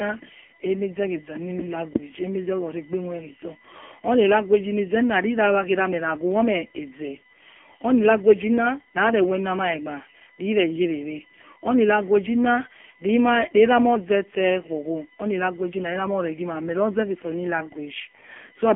na̱ emeze khi zoni language language eme ze̱ khegbe ewho meh khizo̱ oni language ni̱ zena̱ rira wake̱ erameh naghiuwome eze̱ oni language na̱ ra̱re̱ wena maigba̱ rireyerere oni̱ languagi na̱ rima̱ rerama̱ oze̱ te khowu oni languagi na̱ reramah ore ghimameh roze̱ khi̱ soni language so